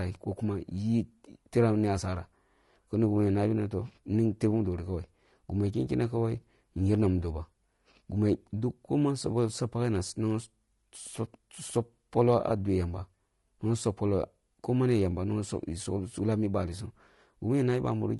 ai ko kuma yi yiram ni asara kinaa bi ma wo ning tebeh mudo ri kawai, gumu ken-kene kawai, nyer na mudo bah koni man suya pog-pageh na su nona sub-sub poloh a dweh yamba suno-no sub poloh koni man niye yamba, su nono sub, sub poloh koni man niye yamba sunono sug-lah balisum gyimi nya naabi ɓa-nburum